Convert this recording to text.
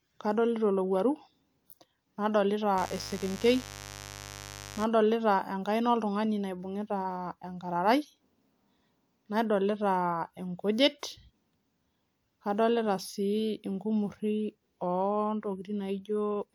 Kadolita olowaru, nadolita esekenkei, nadolita enkaina oltungani naibungita enkararai, nadolita irkujit , nadolita sii enkumurui oo tokitin naijo